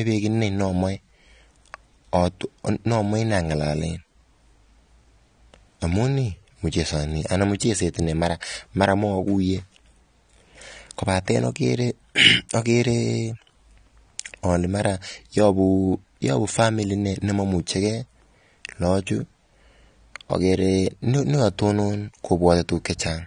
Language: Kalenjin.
bek noton amun mi mucheset en ainet mara komaiguye kobaten agere ale mara koyabu famili nemaimuche gei lochu agere nekatonon kobwate tuguk chechang